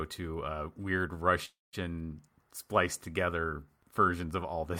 to uh, weird Russian spliced together versions of all this